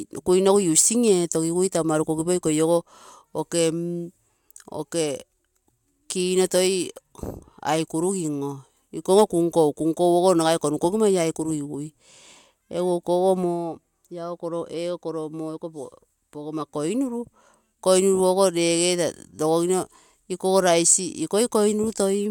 kuinogu using etogigui. Tamu arukogipio, ikoi ogo kiino toi aikurugin, ikogo kunkou, kunkou ogo nagai konukogimo aiaikurusigui. Egu ikogo koro pogomma koinuru, ogo reege nagai rogogimo